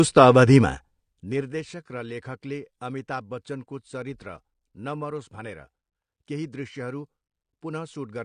सुस्त अवधिमा, निर्देशक र लेखकले अमिताभ बच्चनको चरित्र नमरोस् भनेर केही दृश्यहरू पुन सुट